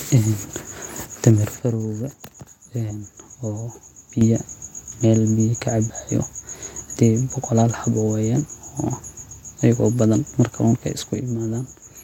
Ee dameer farowga oo biya meel kacabayo. Adi bukola lahabo wayan. ayuu badantu mar kamalka isku imaadaan